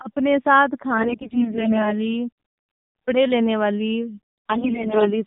اپنے ساتھ کھانے کی چیز لینے والی پڑے لینے والی۔ پانی لینے والی